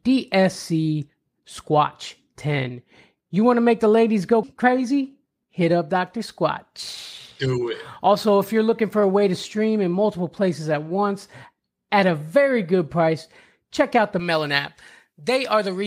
DSC Squatch 10. You want to make the ladies go crazy? Hit up Dr. Squatch. Do it. Also, if you're looking for a way to stream in multiple places at once at a very good price, check out the Melon app. They are the